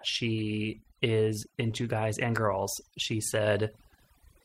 she is into guys and girls, she said,